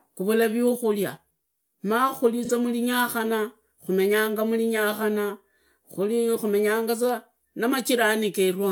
kuvula vikuria maa karizaa murinyakana, kumenga muringakana, kumenyanga namajirani geru